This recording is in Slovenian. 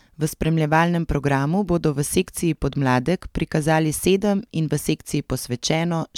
V spremljevalnem programu bodo v sekciji Podmladek prikazali sedem in v sekciji Posvečeno